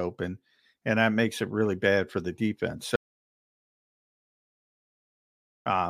open. And that makes it really bad for the defense. So Um,